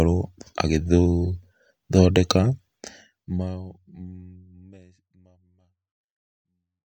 agĩthondeka